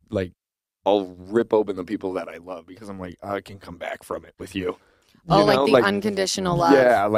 like I'll rip open the people that I love because I'm like, oh, I can come back from it with you. Oh, know? like the like, unconditional love. Yeah,